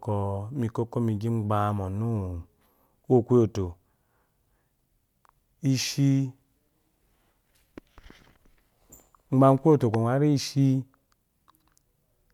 bwɔkwc mikoko migyi gbamu ɔnuwukoito ishi gba mu koito har ishi